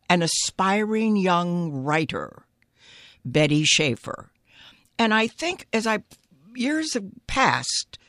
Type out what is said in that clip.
an aspiring young writer, Betty Schaefer. And I think as I years have passed,